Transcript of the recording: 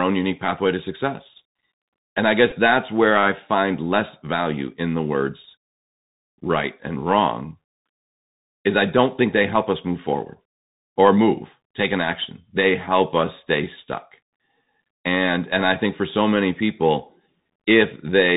own unique pathway to success. And I guess that's where I find less value in the words right and wrong is I don't think they help us move forward or move, take an action. They help us stay stuck. And and I think for so many people if they